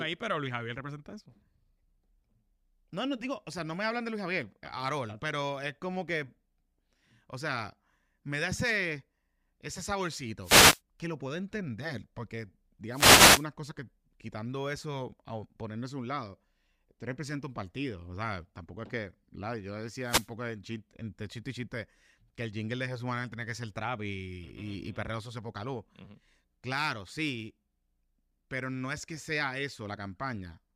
ahí, pero Luis Javier representa eso. No, no digo, o sea, no me hablan de Luis Javier, Arol, pero es como que. O sea, me da ese, ese saborcito que lo puedo entender, porque, digamos, hay algunas cosas que quitando eso, poniéndose ponernos a un lado, te representa un partido, o sea, tampoco es que, yo decía un poco de entre chiste y chiste, que el jingle de Jesús Manuel tenía que ser trap y, y, poca Claro, sí, pero no es que sea eso la campaña.